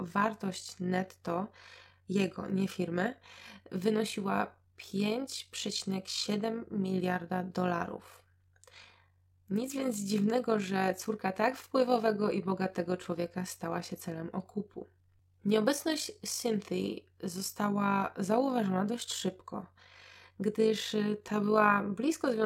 wartość netto, jego, nie firmy, wynosiła 5,7 miliarda dolarów. Nic więc dziwnego, że córka tak wpływowego i bogatego człowieka stała się celem okupu. Nieobecność Cynthy została zauważona dość szybko, gdyż y, ta była blisko